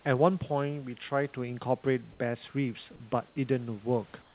at one point we tried to incorporate bass riffs but it didn't work